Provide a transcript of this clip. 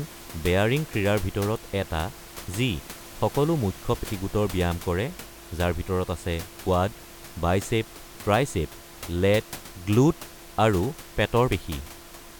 Bearing ক্ৰীড়াৰ ভিতৰত এটা যি সকলো মুখ্য পেশী গোটৰ ব্যায়াম কৰে, যাৰ ভিতৰত আছে quad, biceps, triceps, lat, glute আৰু পেটৰ পেশী।